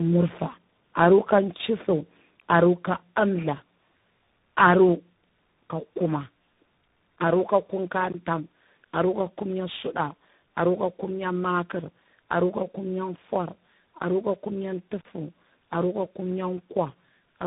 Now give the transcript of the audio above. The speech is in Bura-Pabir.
murfa, arupal ka chisu, aru pal ka umtha, aru ka kuma, aru ka kum ka tang, aru ka kumnya suɗa, aru ka kumnya makir, aru ka kumnya fwar, aru ka kumnya suɗa, aru ka kumnya makir,